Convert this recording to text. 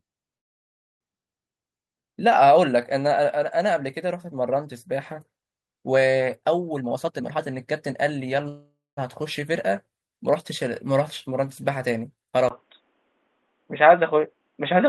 لا اقول لك انا انا أنا قبل كده رحت اتمرنت سباحه واول ما وصلت لمرحله ان الكابتن قال لي يلا هتخش فرقه ما رحتش ما رحتش اتمرنت سباحه تاني هربت مش عايز اخش مش عايز اخش فرقه